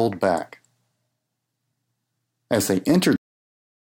rolled back. As they entered